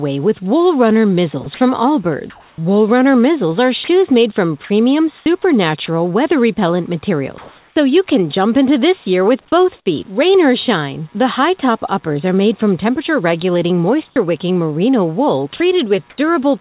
way with Wool Runner Mizzles from Allbirds. Wool Runner Mizzles are shoes made from premium supernatural weather repellent materials. So you can jump into this year with both feet, rain or shine. The high top uppers are made from temperature regulating, moisture wicking merino wool treated with durable